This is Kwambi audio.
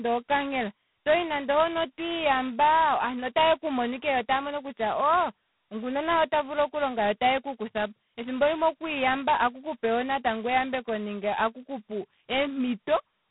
gokaankela, tohi nande ohono twiiyamba, aantu otaye kumono ike yo taa mono kutya ooo, nguno mboli ota vulu oku longa yo taye kuku thapo, ethipo limwe okwiiyamba otaku kupe wo natango eyambeko nenge aku kupe eempito